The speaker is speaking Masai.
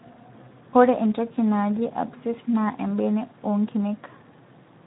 ore entoki naaji abscess na embene onkimek.